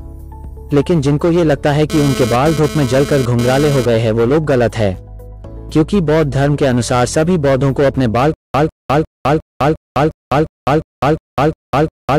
लेकिन जिनको ये लगता है कि उनके बाल धूप में जलकर घुंघराले हो गए हैं वो लोग गलत है क्योंकि बौद्ध धर्म के अनुसार सभी बौद्धों को अपने बाल कटवाए